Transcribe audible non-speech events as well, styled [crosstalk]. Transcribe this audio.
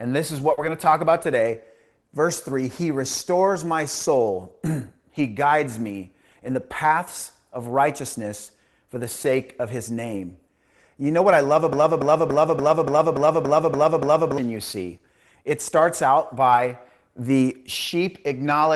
And this is what we're going to talk about today Verse 3 He restores my soul, [clears throat] He guides me in the paths of righteousness for the sake of His name. You know what I love about you see. It starts out by the sheep